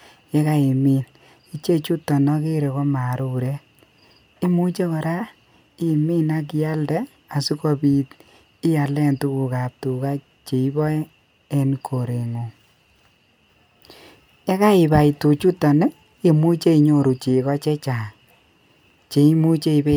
yegaimin, chechuton ogere ko marurek, imuche koraa imiin ak iaalde asigobiit iaalen tuguk ab tuga cheiboe en korengung ye gaibai tuchuton iih koimuche inyoru chego chechang cheimuche